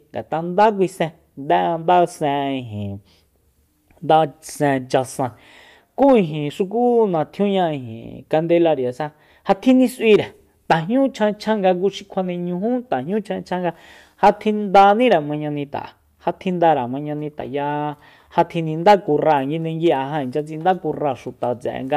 ngat'a nga dá kui sen nda- nda sen ijin nda sen ch'asen ku ijin xuku natjunia kandlariasa ja tjinis'uire tajñu chjanga chjanga ngu xi kjuane ñujú tajñu chjanga chjanga ja tjin daníre mañanita ja tjindare mañanita'eya ja tjininda kurra nguindengui'e ja inchya tsinda kurra xuta tse'e nga